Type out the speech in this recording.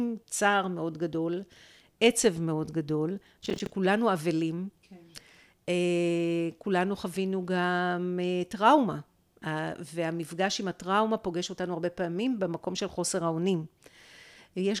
צער מאוד גדול, עצב מאוד גדול, אני חושבת שכולנו אבלים, כן. אה, כולנו חווינו גם אה, טראומה, והמפגש עם הטראומה פוגש אותנו הרבה פעמים במקום של חוסר האונים. יש